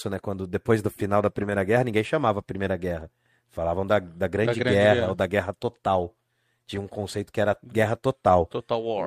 né? Quando depois do final da Primeira Guerra, ninguém chamava Primeira Guerra. Falavam da, da, grande, da grande guerra, guerra, ou da guerra total tinha um conceito que era guerra total. Total war.